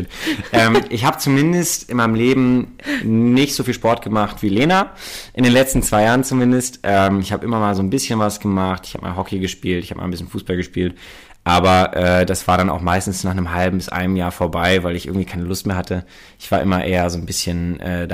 ähm, ich habe zumindest in meinem Leben nicht so viel Sport gemacht wie Lena, in den letzten zwei Jahren zumindest. Ähm, ich habe immer mal so ein bisschen was gemacht, ich habe mal Hockey gespielt, ich habe mal ein bisschen Fußball gespielt, aber äh, das war dann auch meistens nach einem halben bis einem Jahr vorbei, weil ich irgendwie keine Lust mehr hatte. Ich war immer eher so ein bisschen äh,